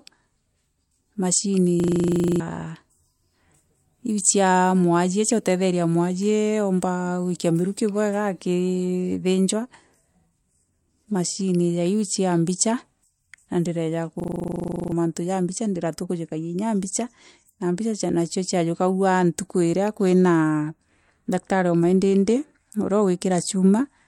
maoni iû aa mwasie cûa gûreseria mwasie aûmba gûjikia mirûki mone akithinjwa maani ja iû cia mbûa ndireja mantû ja mbica ja kûjûkagia kinya bica na mbia nachio chasûkagû nrûjû ira kwiria ndakreri o mqindindi ûria isgwikira chûma.